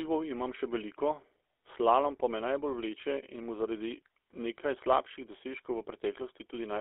Motivov imam še veliko, slalom pa me najbolj vleče in mu zaradi nekaj slabših dosežkov v preteklosti tudi